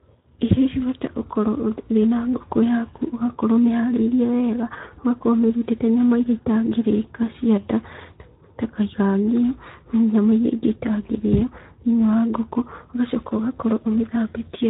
Irio ici ũbatie gũkorwo wĩ na ngũkũ yaku ũgakorwo ũmĩharĩirie wega. Ũgakorwo ũmĩrutĩte nyama iria itangĩrĩka cia nda ta kaigangio na nyama irĩa ingĩ itangĩrĩyo thĩiniĩ wa ngũkũ, ũgacoka ũgakorwo ũmĩthambĩtie